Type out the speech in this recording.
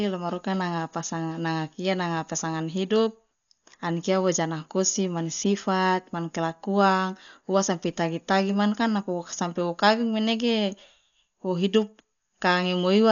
lo maruka nanga nanga kia nanga pasangan hidup an kia woja nakosi man sifat man kalakuan uwa sampe itagi tagi man kan nako samping wo kawing manege wo hidup ka ange moi uwa